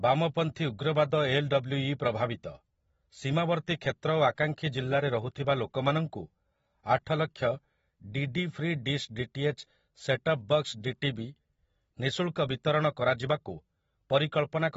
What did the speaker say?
ବାମପନ୍ଥୀ ଉଗ୍ରବାଦ ଏଲ୍‌.ଡବ୍ଲୁ.ଇ ପ୍ରଭାବିତ, ସୀମାବର୍ତ୍ତୀ କ୍ଷେତ୍ର ଓ ଆକାଂକ୍ଷୀ ଜିଲ୍ଲାରେ ରହୁଥିବା ଲୋକମାନଙ୍କୁ ଆଠ lakh 'DD free dish DTH setup box DTB' ନିଃଶୁଳ୍କ ବିତରଣ କରାଯିବାକୁ ପରିକଳ୍ପନା